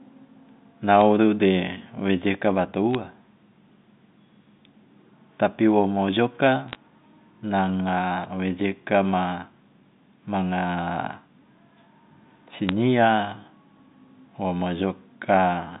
nauru de wejeka bato ua, tapi wo mojoka nanga wejeka ma- manga sinyia, wo mojoka